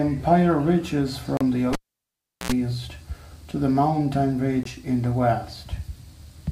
empire reaches from the East to the mountain ridge in the West.